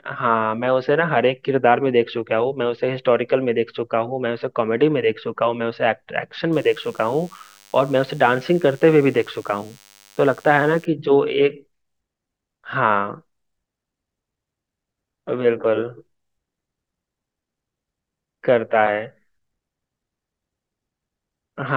हाँ मैं उसे ना हर एक किरदार में देख चुका हूँ मैं उसे हिस्टोरिकल में देख चुका हूँ मैं उसे कॉमेडी में देख चुका हूँ मैं उसे एक्शन में देख चुका हूँ और मैं उसे डांसिंग करते हुए भी देख चुका हूँ तो लगता है ना कि जो एक हाँ बिल्कुल करता है